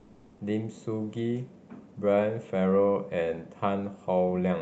Lim Sun Gee Brian Farrell and Tan Howe Liang